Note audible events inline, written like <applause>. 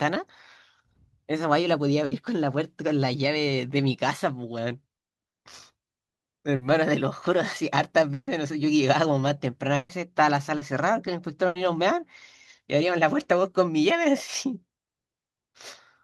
ventana. Esa guay yo la podía abrir con la puerta, con la llave de mi casa, pues, weón. Hermano, te lo juro, <laughs> así hartas veces, no sé, yo llegaba como más temprano, a veces estaba la sala cerrada, que los inspectores ni nos meaban, y abríamos la puerta vos con mi llave, <laughs> así.